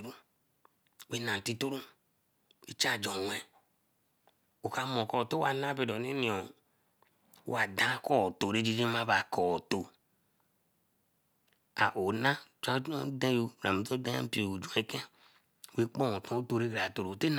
wey nah intitoru echanjonwe okamor towa nah bodo niyo wan dankor tonjijima ba koteh aowe na cha ndenyo bra mpioyo juen ken wepon-nton toro ki